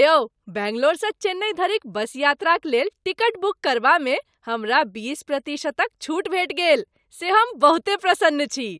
यौ! बैंगलोर सँ चेन्नई धरिक बसयात्राक लेल टिकट बुक करबामे हमरा बीस प्रतिशतक छूट भेटि गेल से हम बहुते प्रसन्न छी ।